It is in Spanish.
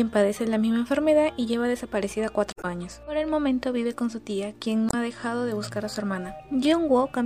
quien padece la misma enfermedad y lleva desaparecida cuatro años. Por el momento vive con su tía, quien no ha dejado de buscar a su hermana. Young-woo cambia